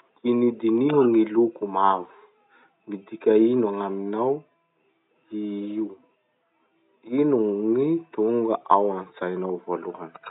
Dinidiniho gny loko mavo. Midika ino gn'aminao io? Ino gny tonga antsainao voalohany?